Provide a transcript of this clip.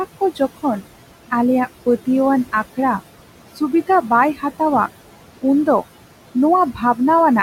ᱠᱚ ᱡᱚᱠᱷᱚᱱ ᱟᱞᱮᱭᱟᱜ ᱯᱟᱹᱛᱭᱟᱹᱣᱟᱱ ᱟᱠᱷᱲᱟ ᱥᱩᱵᱤᱫᱷᱟ ᱵᱟᱭ ᱦᱟᱛᱟᱣᱟ ᱩᱱᱫᱚ ᱱᱚᱶᱟ ᱵᱷᱟᱵᱽᱱᱟᱣᱟᱱᱟᱜ